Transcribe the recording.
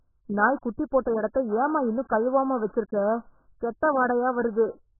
நாய் குட்டிப் போட்ட எடத்த ஏம்மா இன்னும் கழுவாம வெச்சிருக்க, கெட்ட வாடையா வருது.